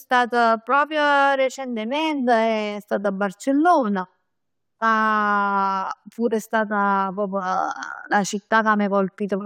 stato proprj recentement, è stato Barcellona. Ca pur è stat proprj 'na città che m'ha colpito